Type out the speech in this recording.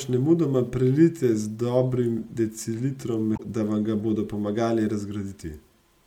nemudoma prelijte z dobrim decilitrom da vam ga bodo pomagali razgraditi.